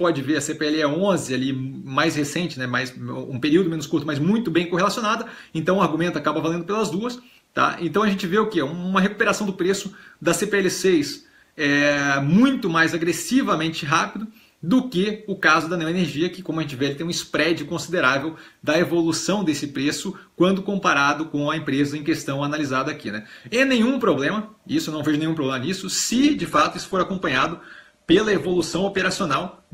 pode ver a CPLE 11 ali mais recente, né? mais, um período menos curto, mas muito bem correlacionada, então o argumento acaba valendo pelas duas. Tá? Então a gente vê o que? Uma recuperação do preço da CPL6 é, muito mais agressivamente rápido do que o caso da Neoenergia, que como a gente vê, ele tem um spread considerável da evolução desse preço quando comparado com a empresa em questão analisada aqui. Né? E nenhum problema, isso não vejo nenhum problema nisso, se de fato isso for acompanhado pela evolução operacional